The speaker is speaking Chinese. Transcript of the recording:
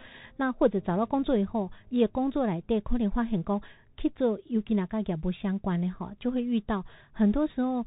那或者找到工作以后，一个工作来对可能发现讲去做又跟哪家业务相关的哈，就会遇到很多时候